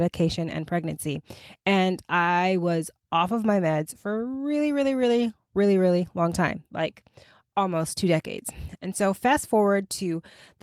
medication and pregnancy. And I was off of my meds for really, really, really, really, really long time like almost two decades. And so, fast forward to